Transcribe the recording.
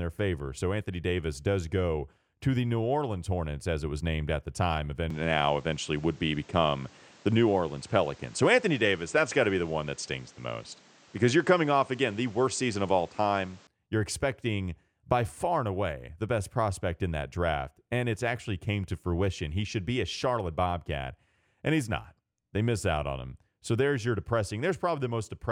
their favor. So Anthony Davis does go to the New Orleans Hornets, as it was named at the time, and now eventually would be become the New Orleans Pelicans. So Anthony Davis, that's got to be the one that stings the most because you're coming off again the worst season of all time. You're expecting by far and away the best prospect in that draft, and it's actually came to fruition. He should be a Charlotte Bobcat, and he's not. They miss out on him. So there's your depressing. There's probably the most